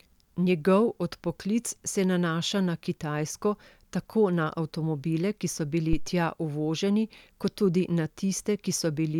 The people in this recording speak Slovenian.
Njegov odpoklic se nanaša na Kitajsko, tako na avtomobile, ki so bili tja uvoženi, kot tudi na tiste, ki so bili